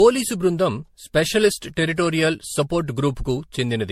Police బృందం specialist territorial support గ్రూప్కు చెందినది.